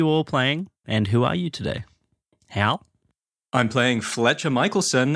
all playing, and who are you today? How? I'm playing Fletcher Michelson,